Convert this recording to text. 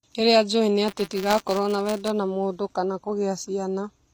Kĩrĩa juĩni atĩ ndĩgakorwo na wendo na mũndũ kana kũgìa ciana